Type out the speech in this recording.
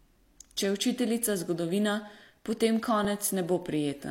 Če je učiteljica zgodovina, potem konec ne bo prijeten.